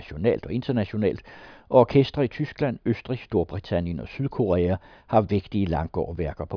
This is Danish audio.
nationalt og internationalt, og orkestre i Tyskland, Østrig, Storbritannien og Sydkorea har vigtige Langgaard-værker på